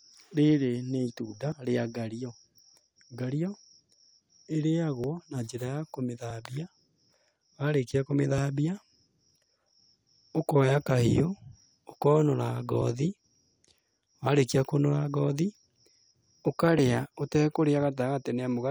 Rĩrĩ nĩ itunda rĩa ngario. Ngario ĩrĩyagwo na njĩra ya kũmĩthambia, warĩkia kũmĩthambia, ũkoya kahiũ, ũkonũra ngothi, warĩkia kũnũra ngothi, ũkarĩa ũtekũrĩa gatagatĩ nĩamu